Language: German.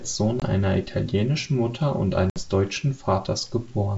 als Sohn einer italienischen Mutter und eines deutschen Vaters geboren.